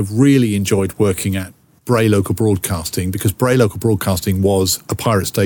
really enjoyed working at Bray Local Broadcasting because Bray Local Broadcasting was a pirate